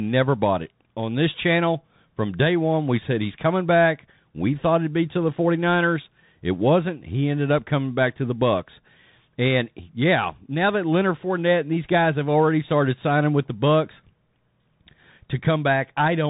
never bought it. On this channel, from day one, we said he's coming back. We thought it'd be to the 49ers. It wasn't. He ended up coming back to the Bucks. And yeah, now that Leonard Fournette and these guys have already started signing with the Bucks to come back, I don't